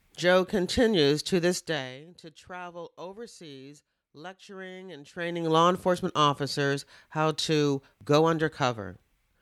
Joe continues to this day to travel overseas, lecturing and training law enforcement officers how to go undercover.